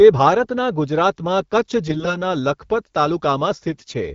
તે ભારતના ગુજરાતમાં કચ્છ જિલ્લાના લખપત તાલુકામાં સ્થિત છે.